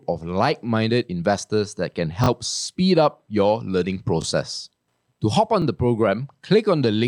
of like minded investors that can help speed up your learning process. To hop on the program, click on the link